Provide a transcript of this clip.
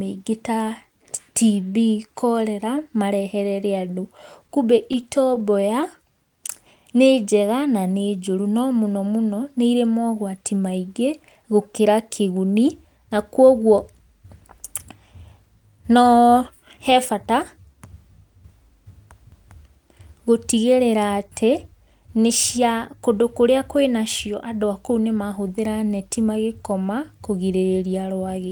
mĩingĩ taTB, cholera, mareherere andũ. Kũmbe itomboya nĩ jega na nĩ njuru, no mũno mũno nĩ ire maũgwatĩ maingĩ gũkĩra kĩgũni na kuogwo no he bata gũtigĩrĩra atĩ, nĩ cia, kũndũ kũrĩa kwĩnacio andũ a kũu nĩmahũthĩra neti magikoma kũgĩrĩrĩa rwagĩ.